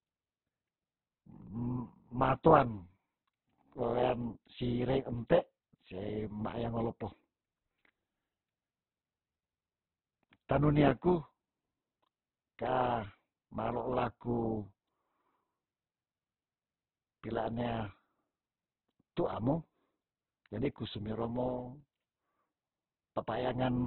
matouan wewean si rei nte se meayang olopo tanun ni aku kaa maloola ku pilaan nea tuah mou jadi kusimero mou pepaayangen